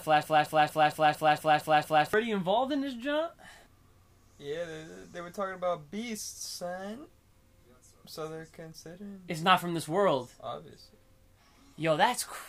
already involved in this jump?" Yeah, they, they were talking about beasts, son. So they're considering. It's not from this world. Obviously. Yo, that's